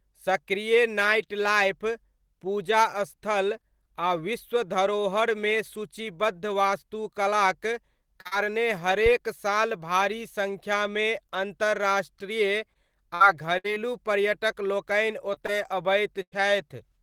सक्रिय नाइटलाइफ़, पूजा स्थल, आ विश्व धरोहरमे सूचीबद्ध वास्तुकलाक कारणेँ हरेक साल भारी सङ्ख्यामे अन्तर्राष्ट्रीय आ घरेलू पर्यटकलोकनि ओतय अबैत छथि।